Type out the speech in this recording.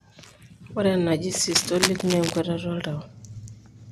ore enaji systolic naa enketata oltau